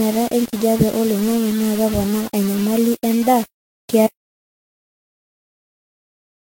enkijape oloingangi naa keponaa enyamali endaa tiatua